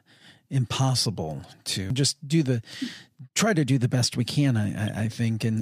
impossible to can just do the try to do the best we can, I, I think, and